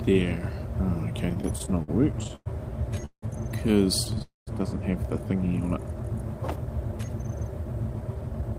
there. Oh, okay, that's not worked. Because it doesn't have the thingy on it.